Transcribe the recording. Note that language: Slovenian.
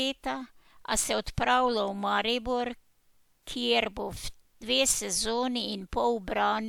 leta, a se odpravlja v Maribor, kjer bo dve sezoni in pol branil